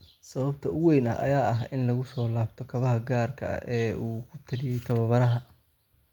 Sababta ugu weyn ayaa ah in lagu soo laabto kabaha gaarka ah ee uu ku taliyay tababaraha.